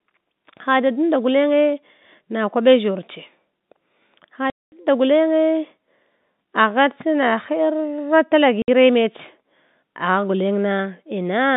ha dadunda gulenge na kwaɓe ʒshorche ha dadunda gulenge aghats na hera talajire nech agha guleng na in